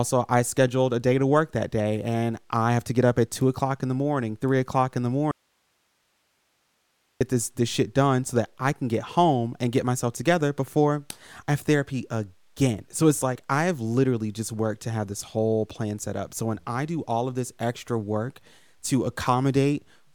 also, I scheduled a day to work that day and I have to get up at two o'clock in the morning, three o'clock in the morning get this, this shit done so that I can get home and get myself together before I have therapy again. So it's like I have literally just worked to have this whole plan set up. So when I do all of this extra work to accommodate